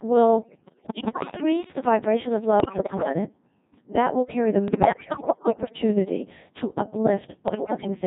will increase the vibration of love on the planet. That will carry the maximal opportunity to uplift all living